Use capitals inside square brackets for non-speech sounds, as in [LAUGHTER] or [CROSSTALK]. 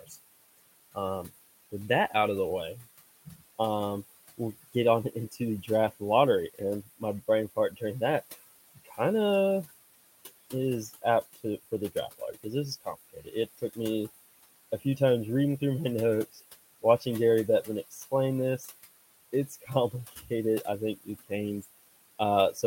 Um, with that out of the way, um, we'll get on [LAUGHS] into the draft lottery. And my brain fart during that kind of is apt to for the draft lottery because this is complicated. It took me a few times reading through my notes, watching Gary Bettman explain this. It's [LAUGHS] complicated. I think the Canes uh, social